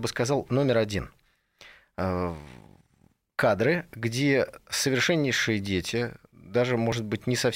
бы сказал номер один. Э, кадры, где совершеннейшие дети, даже, может быть, не совсем